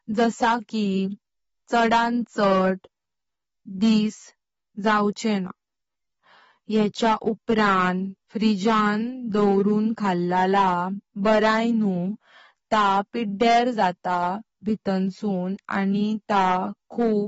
जसा की छडान छड तीन दिवस। याच्या उपरान फ्रिजे दव्रून खालाका बरा अनुभव न्हू तां पिडयर जाता भीतूनसूं आनि तां खूप